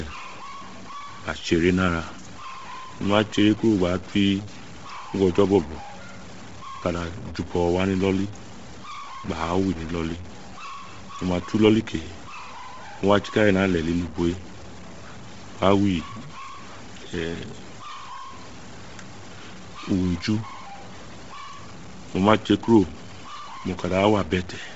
gba tse ere ni ara mo ma tse ere kuro gba tu wi ughojo bobo mo ka da ju bo wa ma to iloli ke mo wa tsikale ni ee eju mo ma tse kuro mo ka da wi abete